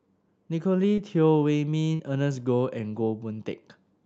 Nicolette Teo Wei Min Ernest Goh and Goh Boon Teck